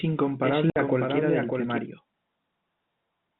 es incomparable a cualquiera del temario.